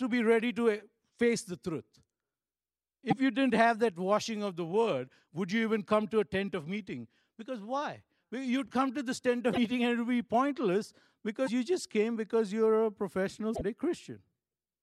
to be ready to face the truth. If you didn't have that washing of the word, would you even come to a tent of meeting? Because why? You'd come to this tent of meeting and it would be pointless because you just came because you're a professional Sunday Christian.